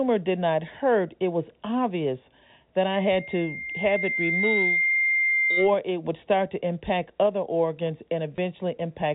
did not hurt, it was obvious that I had to have it removed or it would start to impact other organs and eventually impact